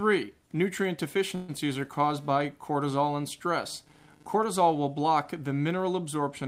three, nutrient deficiencies are caused by cortisol and stress. Cortisol will block the mineral absorption